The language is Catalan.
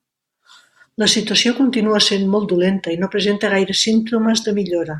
La situació continua essent molt dolenta i no presenta gaires símptomes de millora.